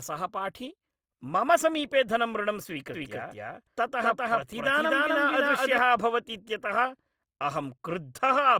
सहपाठी मम समीपे धनम् ऋणं स्वीकृत्य ततः प्रतिदानं विना अदृश्यः अभवत् इत्यतः अहं क्रुद्धः